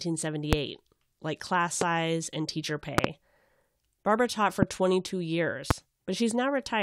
1978, like class size and teacher pay. Barbara taught for 22 years, but she's now retired.